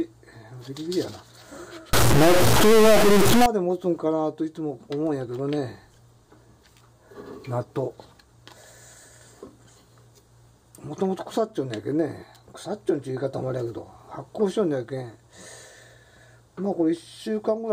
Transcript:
ギリギリやな納豆はこれいつまで持つんかなといつも思うんやけどね。納豆。もともと腐っちゃうんやけんね。腐っちゃうんち言い方もあれやけど、発酵しちゃうんやけん。まあこれ1週間ぐ